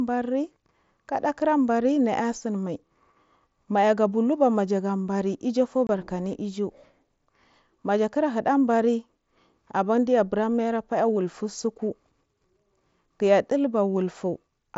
bari kaɗa kira bari naya tsimimai maya gabulubagan bari iju fubarki ni iju majakirshidɗan bari abandiya bur faiya wufu usuku kiya du a wulfu